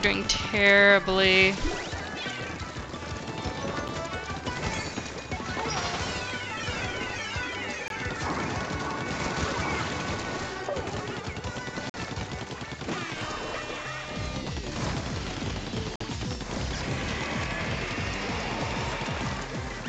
doing terribly.